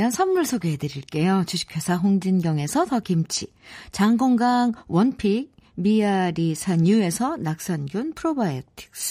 선물 소개해 드릴게요. 주식회사 홍진경에서 더 김치, 장건강 원픽, 미아리 산유에서 낙산균 프로바이오틱스,